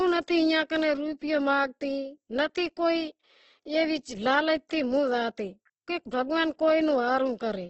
نتھی ایئاں کنیں روپیو مانگتی کہ بھگوان کوئی ناں ہاروں کرے